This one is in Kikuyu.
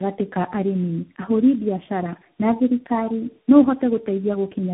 gatagatĩ ka arĩmi ahũri biashara, na thirikari no ũhote gũteithia